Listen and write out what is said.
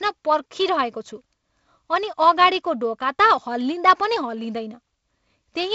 पर्खिरहेको छु, अनि अगाडिको ढोका त हल्लिँदा पनि हल्लिँदैन। त्यही